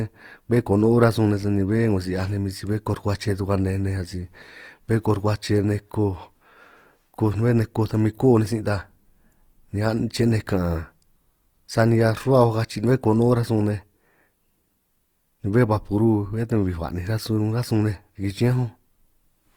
bé konoó ránj sun nej sani bé 'ngo si 'hiaj nej bin si bé koj rurkuache tukuane nej, asi bé koj rurkuache nej koj koj bé nej koj ta koo nej sij, taaj ni a' chinej kaan sani a' rruhua ba kachi nej ni bé konoó koo ránj sun nej, bé bapuru bé ta min bij ba'ninj nej rasun ránj sun kwi chiñánj únj.